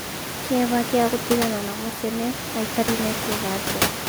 Kĩeba kĩa gũtigana na mucene"Aikari mekuuga atia?"